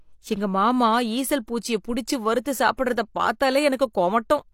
எங்க மாமா ஈசல் பூச்சிய புடிச்சு வறுத்து சாப்பிடறத பாத்தாலே எனக்கு கொமட்டும்.